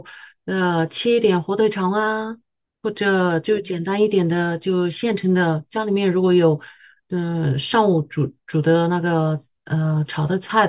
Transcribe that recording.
呃切一点火腿肠啊，或者就简单一点的，就现成的。家里面如果有，嗯、上午煮煮的那个呃炒的菜